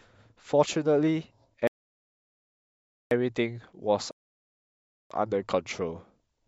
fortunately everything was under control